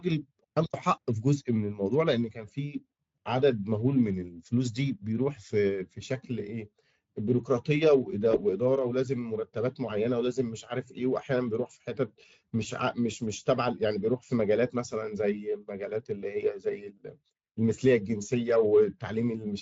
والراجل عنده حق في جزء من الموضوع لان كان في عدد مهول من الفلوس دي بيروح في في شكل ايه بيروقراطيه وإدا- واداره ولازم مرتبات معينه ولازم مش عارف ايه واحيانا بيروح في حتت مش ع- مش مش تبع يعني بيروح في مجالات مثلا زي مجالات اللي هي زي ال- المثليه الجنسيه والتعليم اللي مش